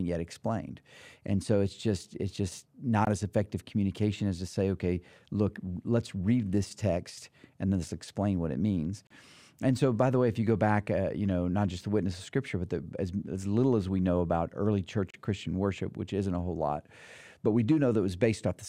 yet explained. And so it's just it's just not as effective communication as to say, okay, look, let's read this text and then let's explain what it means. And so, by the way, if you go back, uh, you know, not just the witness of Scripture, but the, as, as little as we know about early church Christian worship, which isn't a whole lot, but we do know that it was based off the